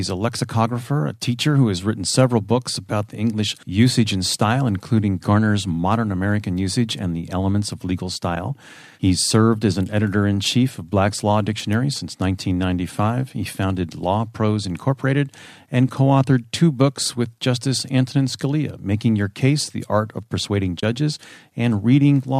a lexicographer, a teacher who has written several books about the English usage and style, including Garner's Modern American Usage and the Elements of Legal Style. He's served as an editor in chief of Black's Law Dictionary since 1995. He founded LawProse Incorporated and co authored two books with Justice Antonin Scalia Making Your Case, The Art of Persuading Judges, and Reading